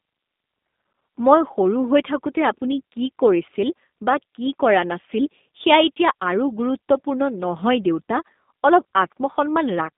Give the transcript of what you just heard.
মই সৰু হৈ থাকোঁতে আপুনি কি কৰিছিল বা কি কৰা নাছিল সেয়া এতিয়া আৰু গুৰুত্বপূৰ্ণ নহয় দেউতা। অলপ আত্মসন্মান